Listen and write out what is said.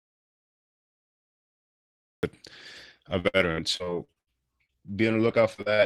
with a veteran. So be on the lookout for that.